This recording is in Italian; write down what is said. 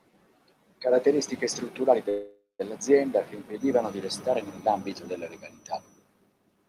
Caratteristiche strutturali dell'azienda che impedivano di restare nell'ambito della legalità.